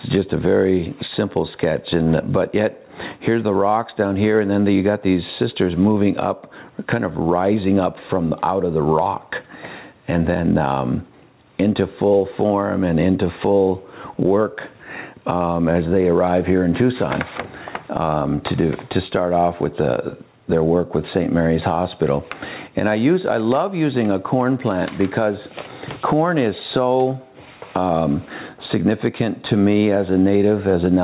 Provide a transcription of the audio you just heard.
just a very simple sketch. And, but yet, here's the rocks down here. And then the, you got these sisters moving up kind of rising up from out of the rock and then um, into full form and into full work um, as they arrive here in Tucson um, to, do, to start off with the, their work with St. Mary's Hospital. And I, use, I love using a corn plant because corn is so um, significant to me as a native, as a